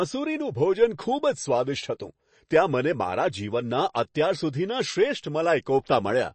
મસૂરીનું ભોજન ખૂબ જ સ્વાદિષ્ટ હતું. ત્યાં મને મારા જીવનના અત્યાર સુધીના શ્રેષ્ઠ મલાઈ કોફ્તા મળ્યા.